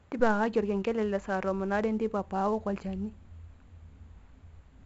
tipikakaki olkengele le saa tomon are enteipa pawok olchani